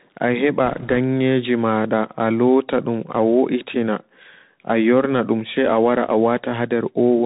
A heɓa ganyejimada alota dum awoitina ahorna dum se awara awata ha nder oven